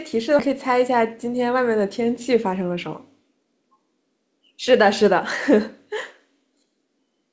提示的可以猜一下今天外面的天气发生了什么。是的，是的，